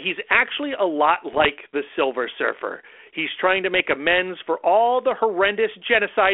he's actually a lot like the Silver Surfer. He's trying to make amends for all the horrendous genocide